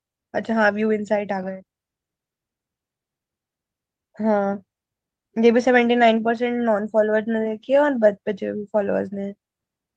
अच्छा हाँ view insight आ गए हाँ ये भी seventy nine percent non followers ने देखी है और बच बचे हुए फॉलोअर्स ने